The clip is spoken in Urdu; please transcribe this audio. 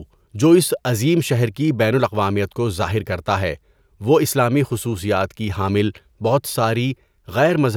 جو اس عظیم شہر کی بین الاقوامیت کو ظاہر کرتا ہے، وہ اسلامی خصوصیات کی حامل بہت ساری غیر